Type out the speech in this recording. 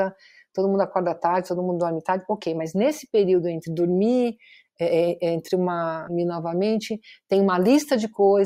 todo mundo acorda tarde, todo mundo dorme tarde, ok, mas nesse período entre dormir, é, é, é, entre uma dormir novamente, tem uma lista de coisas